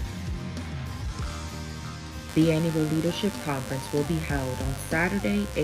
The annual leadership conference will be held on Saturday,